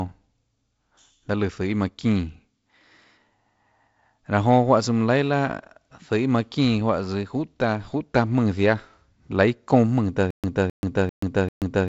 zonãlaê lùã zøhå iâ manã çínã raã jonã juáhã søã manã laihà iâ laà zøhå iâ manã çínå juáhã tsøã juhà taã juhà taã jmùnã jiáâ laíâ çounã jmùnã ta